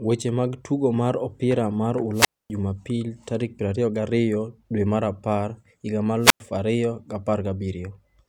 Weche mag Tugo mar Opira mar Jumapil tarik 22.10.2017